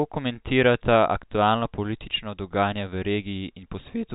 komentirata aktualno politično dogajanje v regiji in po svetu?